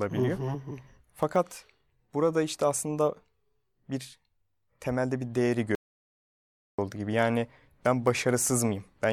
olabiliyor. Fakat burada işte aslında bir temelde bir değeri olduğu gibi. Yani ben başarısız mıyım? Ben